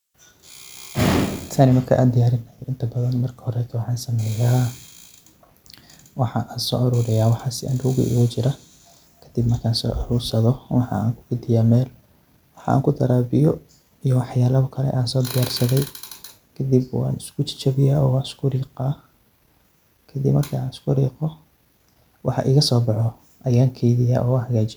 Taani markad diyaarini inta badan marka hore waxan sameeya waxan soo aruriya waxas andhowga igu jira, kadib markan soo aruriyo waxan kurida Mel waxan kudara biiyo iyo wax yalo kale an soo diyarsadey kadib wan isku jejibiya oo wan isku riqaa, kadib markan isku riqo waxa igaso baxo ayan keydiya on hagajiya